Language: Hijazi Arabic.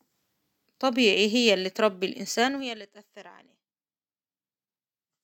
طبيعي هي اللي تربي الإنسان وهي اللي تأثر عليه،